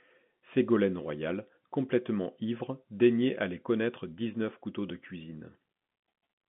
Ségolène Royal complètement ivre daignait aller connaître dix-neuf couteaux de cuisine.